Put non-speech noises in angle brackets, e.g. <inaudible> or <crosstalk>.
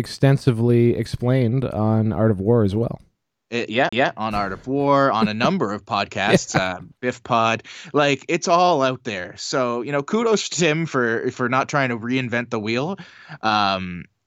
extensively explained on Art of War as well. It, uh, yeah, on Art of War, on a number of podcasts, <laughs> yeah. uh, Biff Pod, like it's all out there. So you know, kudos to Tim for for not trying to reinvent the wheel. Um,